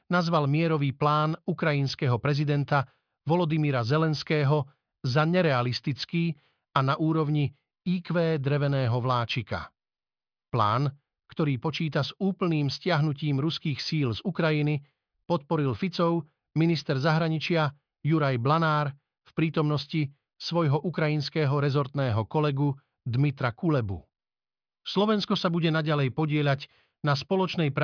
nazval mierový plán ukrajinského prezidenta Volodymyra Zelenského za nerealistický a na úrovni IQ dreveného vláčika. Plán, ktorý počíta s úplným stiahnutím ruských síl z Ukrajiny, podporil Ficov minister zahraničia Juraj Blanár v prítomnosti svojho ukrajinského rezortného kolegu Dmitra Kulebu. Slovensko sa bude naďalej podieľať na spoločnej